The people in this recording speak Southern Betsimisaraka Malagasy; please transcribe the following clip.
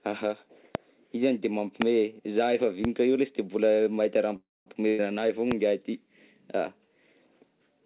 Aha, izy any de mapihomehe, zaho efa vignitra io lesy de mbola mahita raha ampomezana anahy avao ingahy ty, aha,